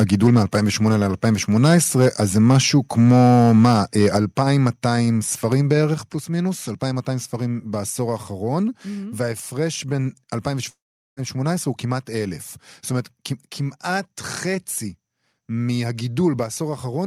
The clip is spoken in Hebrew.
הגידול מ-2008 ל-2018, אז זה משהו כמו, מה, 2,200 אה, ספרים בערך, פלוס מינוס, 2,200 ספרים בעשור האחרון, mm-hmm. וההפרש בין 2017 ל-2018 הוא כמעט 1,000. זאת אומרת, כמעט חצי מהגידול בעשור האחרון